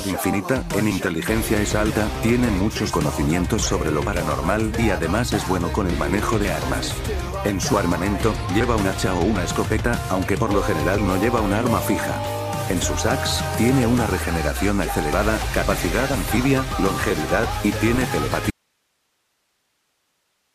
infinita, en inteligencia es alta, tiene muchos conocimientos sobre lo paranormal, y además es bueno con el manejo de armas. En su armamento, lleva un hacha o una escopeta, aunque por lo general no lleva un arma fija. En sus ax, tiene una regeneración acelerada, capacidad anfibia, longevidad, y tiene telepatía